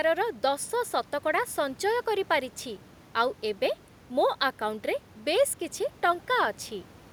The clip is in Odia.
ଦଶ ଶତକଡ଼ା ସଞ୍ଚୟ କରିପାରିଛି ଆଉ ଏବେ ମୋ ଆକାଉଣ୍ଟ୍‌ରେ ବେଶ୍ କିଛି ଟଙ୍କା ଅଛି ।